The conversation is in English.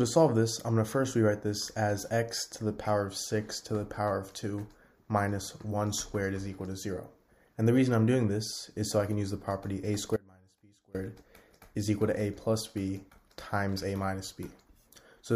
to solve this, I'm going to first rewrite this as x to the power of 6 to the power of 2 minus 1 squared is equal to 0. And the reason I'm doing this is so I can use the property a squared squared is equal to a plus b times a minus b. So